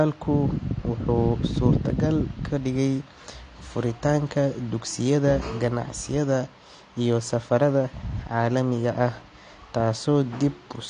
talalku wuxuu suurtagal ka dhigay furitaanka dugsiyada, ganacsiyada iyo safarada caalamiga ah, taasoo dib u